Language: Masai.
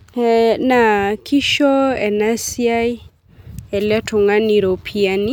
na kisho enasia eletungani ropiyani